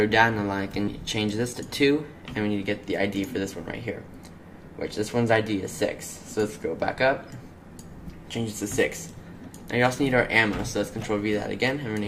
go down the line and Change this to 2, and we need to get the ID for this one right here, which this one's ID is 6. So let's go back up, change this to 6. Now you also need our ammo, so let's Control V that again, and rename